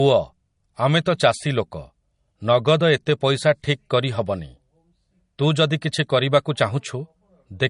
ପୁଅ! ଆମେ ତ ଚାଷୀ ଲୋକ, ନଗଦ ଏତେ ପଇସା ଠିକ୍ କରି ହବନି । ତୁ ଯଦି କିଛି କରିବାକୁ ଚାହୁଁଛୁ,